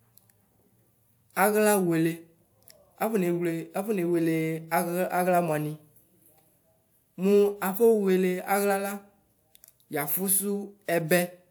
Aɣlawele afɔnewele, afɔnewele, aɣlaɣla nʋamɩ mʋ afɔwele, aɣla la yafusu ɛbɛ